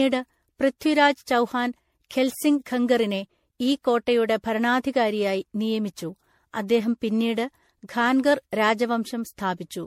പൃഥ്വിരാജ് ചൗഹാൻ ഖെത്സിംഗ് ഖംഗറിനെ ഈ കോട്ടയുടെ ഭരണാധികാരിയായി നിയമിച്ചു, അദ്ദേഹം പിന്നീട് ഖാൻഗർ രാജവംശം സ്ഥാപിച്ചു.